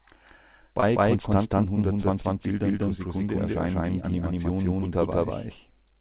Bei konstanten hundertzwanzig Bildern pro Sekunde erscheinen die Animationen butterweich.